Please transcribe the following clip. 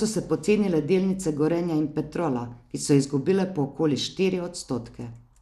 so se pocenile delnice Gorenja in Petrola, ki so izgubile po okoli štiri odstotke.